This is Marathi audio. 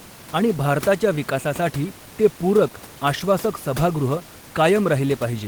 आणि भारताच्या विकासासाठी ते पूरक आश्वासक सभागृह कायम राहिले पाहिजे.